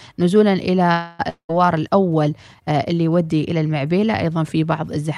نزولا إلى الدوار الأول آه، اللي يودي إلى المعبيلة أيضا في بعض الزحام